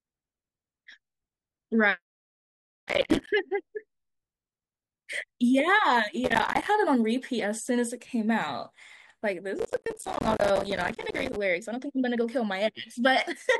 Right. Right. Yeah, yeah. I had it on repeat as soon as it came out. Like, this is a good song, although, you know, I can't agree with the lyrics. I don't think I'm gonna go kill my ex, but